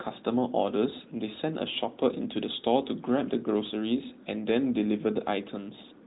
customer orders they send a shopper into the store to grab the groceries and then deliver the items